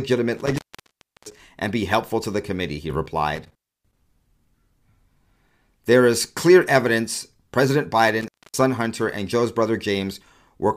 legitimate and be helpful to the committee, he replied. There is clear evidence President Biden, son Hunter, and Joe's brother James were